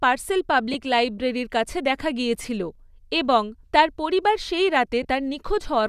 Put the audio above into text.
parcel public লাইব্রেরির কাছে দেখা গিয়েছিল এবং তার পরিবার সেই রাতে তার নিখোঁজ হওয়ার